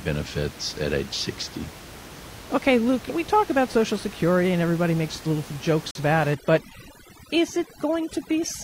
benefits at age 60. Okay, Luke, we talk about Social Security and everybody makes little jokes about it, but is it going to be